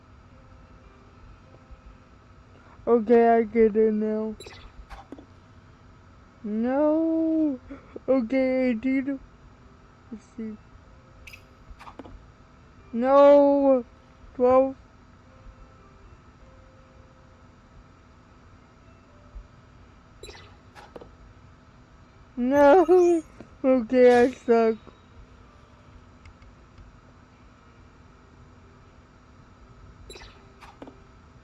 Okay, I get it now. No. Okay, I did. Let's see. No. Twelve. No. Okay, I suck.